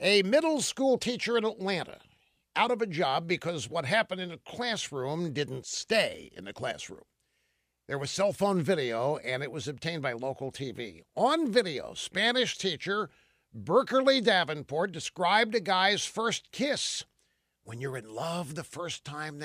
A middle school teacher in Atlanta, out of a job because what happened in a classroom didn't stay in the classroom. There was cell phone video, and it was obtained by local TV. On video, Spanish teacher Berkeley Davenport described a guy's first kiss. When you're in love the first time,